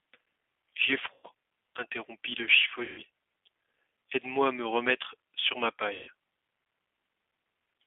J'ai froid, interrompit le chiffonnier, aide-moi à me remettre sur ma paille.